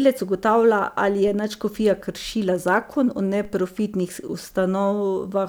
ugotavlja ali je nadškofija kršila zakon o neprofitnih ustanovah